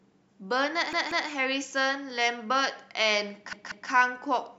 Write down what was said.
Bernard Harrison Lambert and Kan Kwok